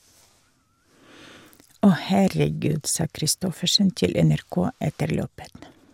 Åh herregud, sa Kristoffersen til NRK etter løpet.